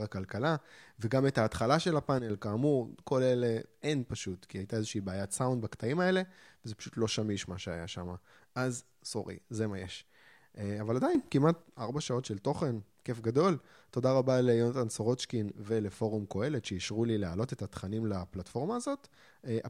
הכלכלה, וגם את ההתחלה של הפאנל, כאמור, כל אלה אין פשוט, כי הייתה איזושהי בעיית סאונד בקטעים האלה, וזה פשוט לא שמיש מה שהיה שם. אז סורי, זה מה יש. אה, אבל עדיין, כמעט ארבע שעות של תוכן, כיף גדול. תודה רבה ליונתן סורוצ'קין ולפורום קהלת שאישרו לי להעלות את התכנים לפלטפורמה הזאת. אה,